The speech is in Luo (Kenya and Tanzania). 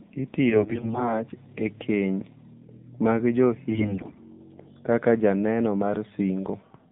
itiyo gi mach e keny mag Jo-Hindu kaka janeno mar singo.